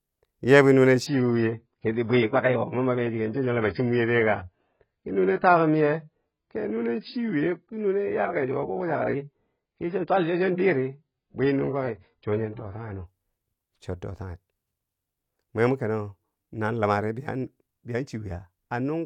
yebwi nune chibo wiye, ki bi bwi kwaki towo mo mob yechiko cho chwo lama chin wiye tiyeka? ki nune tabumye?. ke nune chiwiye nune yarken chiko kukchakri ki chon twal cho, chon diri buri numa kwaki, chwo nyeu dotanghe no, chor dotanghe, mwi keno na luma an chiwiye, a nung